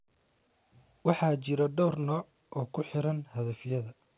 Waxaa jira dhowr nooc oo ku xiran hadafyada